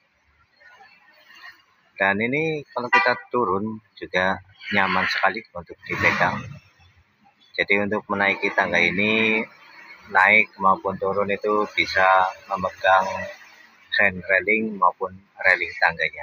dan ini kalau kita turun juga nyaman sekali untuk dipegang jadi untuk menaiki tangga ini naik maupun turun itu bisa memegang hand railing maupun railing tangganya